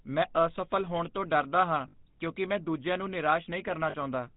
ਮੈਂ ਅਸਫ਼ਲ ਹੋਣ ਤੋਂ ਡਰਦਾ ਹਾਂ ਕਿਉਂਕਿ ਮੈਂ ਦੂਜਿਆਂ ਨੂੰ ਨਿਰਾਸ਼ ਨਹੀਂ ਕਰਨਾ ਚਾਹੁੰਦਾ।